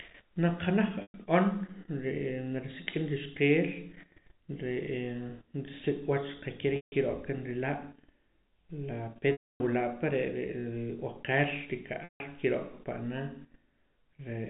Naq janaj ak'on re'ee narisik'im rixqeel re'ee nrisik' wach qa'ken kiro'ka nrila' la peet nawila' pa re' re' rib'aqel rika'al kiro'ka pa'na re'ee